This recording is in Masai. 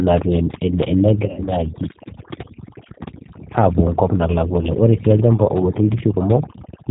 nai tenegira apuo enkop nalakwa oleng ore si olchamba otii nkishu kumok